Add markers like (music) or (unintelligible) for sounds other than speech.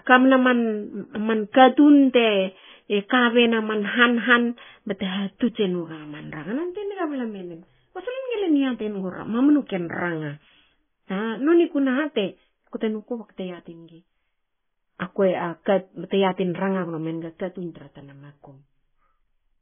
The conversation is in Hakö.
kamna man toa man katun te ka bena man han han bte hatots enuga man ranga. nonte nga bla menen. Ko solon ngilin yate nig u ranga mamanu ken ranga. A noni ku naha te kte nuku bakute yati nigi (unintelligible) bte yatin ranga gno menga katun tra tana makum